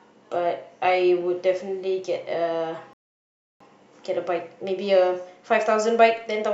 but I would definitely get a get a bike maybe a five thousand bike ten